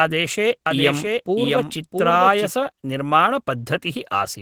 इयं पूर्वचित्रायसनिर्माणपद्धतिः आसीत्